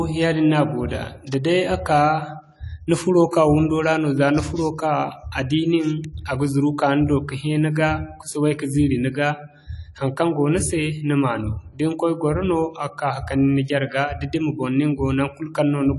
yaadin no a go da, da'day a a, ni furo ka wundo ra no za ni furo ka a di nin, a ga zuru ka ni do ka hẽ ni ga ka soobay ka ziiri ni ga haŋkaŋ go ni se ni ma no. Da ni koy gwaro no a ga ka kani ni jarga, da dima boŋ no ni go, naŋkul kaŋ ni